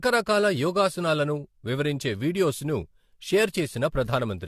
రక రకాల యోగాసనాలను వివరించే వీడియోస్ ను షేర్ చేసిన ప్రధాన మంత్రి